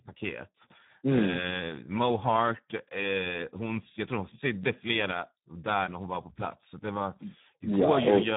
paket. Mm. Eh, Mo Hart, eh, hon, jag tror hon sydde flera där när hon var på plats. Så det, var, det går ja, ju att